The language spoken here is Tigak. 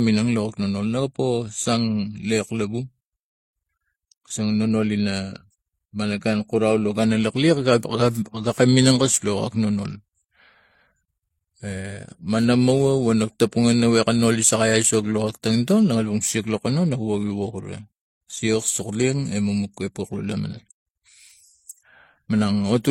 mineng lana gapo song lek lovu ga so nono ina malagan e mana movu vanok tapungan awek ano sakai aisok tangintol na kalapang siak lokono noge wok guna siak sokeliang